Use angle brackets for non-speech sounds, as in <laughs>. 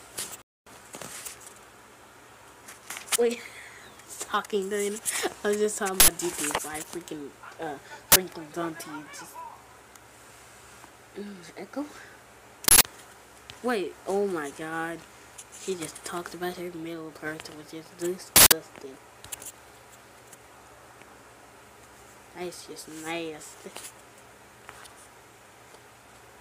Wait, <laughs> talking to him. I was just talking about DP by freaking, uh, Franklin Dante. Just. Mm, echo? Wait, oh my god. She just talked about her middle person, which is disgusting. That's just nasty.